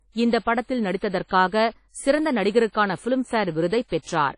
இந்தப் படத்தில் நடித்ததற்காக சிறந்த நடிகருக்கான ஃபிலிம்பேர் விருதைப் பெற்றார்.